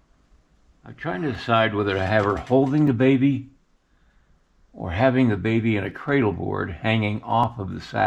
trying to decide whether to have her holding the baby or having the baby in a cradle board hanging off of the saddle.